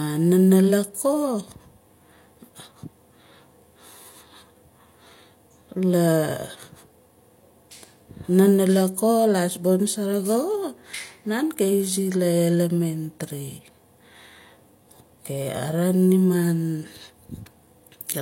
man nan nalak ko nan ka izi la elementary ok avaan niman